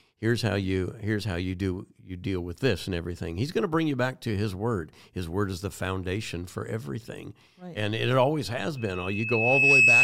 here's how you here's how you do you deal with this and everything. He's going to bring you back to his word. His word is the foundation for everything. Right. And it always has been. Uh, you go all the way back